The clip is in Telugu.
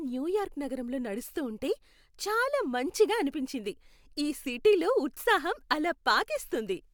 న్యూ యార్క్ నగరంలో నడుస్తూ ఉంటే చాలా మంచిగా అనిపించింది. ఈ సిటీలో ఉత్సాహం అలా పాకేస్తుంది.